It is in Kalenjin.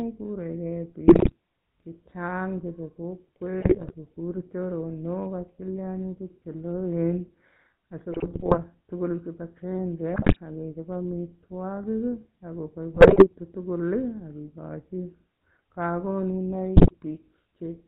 kurege biik che chang chebo kokwet ak kogur choronok ak kogur tilyanutik che loen asikobwa tugul kibagenge ak kechop amitwogik ak ko boiboitu tugul ak kigochi konunoik biik che